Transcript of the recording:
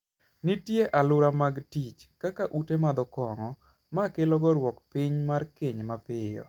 Nitie alura mag tich, kaka ute madho kong'o, ma kelo goruok piny mar keny mapiyo.